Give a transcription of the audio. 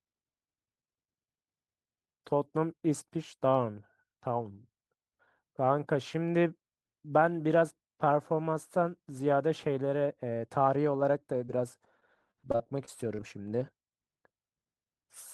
Tottenham İspiş Town. Town. Kanka şimdi ben biraz performanstan ziyade şeylere e, tarihi olarak da biraz bakmak istiyorum şimdi. S-